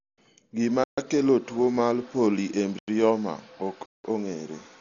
gima kelo tuo mar polyembryoma ok ong'ere